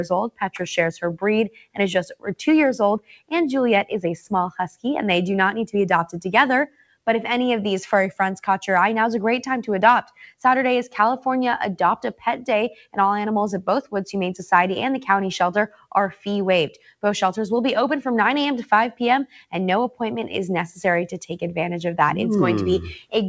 old. Petra shares her breed and is just two years old. And Juliet is a small husky, and they do not need to be adopted together. But if any of these furry friends caught your eye, now's a great time to adopt. Saturday is California Adopt a Pet Day, and all animals at both Woods Humane Society and the county shelter are fee waived. Both shelters will be open from 9 a.m. to 5 p.m., and no appointment is necessary to take advantage of that. Mm. It's going to be hmm. a